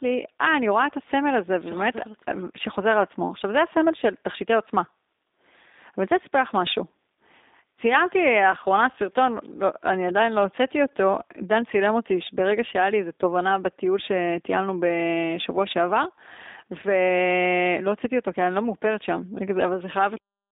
לי, אה, אני רואה את הסמל הזה, שחוזר באמת, על אה, שחוזר על עצמו. עכשיו, זה הסמל של תכשיטי עוצמה. אבל זה רוצה לספר לך משהו. צילמתי לאחרונה סרטון, לא, אני עדיין לא הוצאתי אותו, דן צילם אותי ברגע שהיה לי איזו תובנה בטיול שטיילנו בשבוע שעבר, ולא הוצאתי אותו כי אני לא מאופרת שם, אבל זה חייב לצאת,